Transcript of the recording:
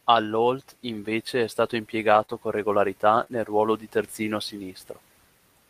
All'Olt, invece, è stato impiegato con regolarità, nel ruolo di terzino sinistro.